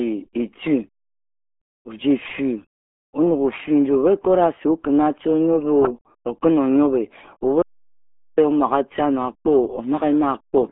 etu, oji fu-u. Onog ofu nji ebhu ekora se okina ati onyobhe-o, okin onyobhe. Ebhu eh omagha ati ama akpo-o, omaghe mma akpo.